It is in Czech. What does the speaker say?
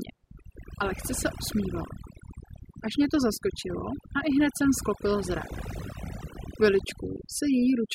mě, ale chce se usmívala. Až mě to zaskočilo a i hned jsem sklopil zrak. Chviličku se její ručka